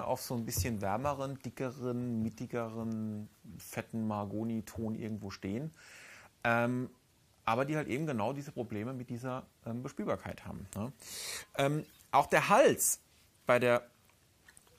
auf so ein bisschen wärmeren, dickeren, mittigeren, fetten Margoni-Ton irgendwo stehen, ähm, aber die halt eben genau diese Probleme mit dieser ähm, Bespielbarkeit haben. Ne? Ähm, auch der Hals bei der